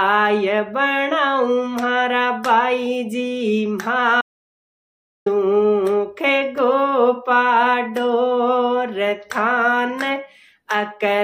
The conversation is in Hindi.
चाय बनाऊ म्हारा बाई जी म्हारो चूखे गोपा डोर थान अकल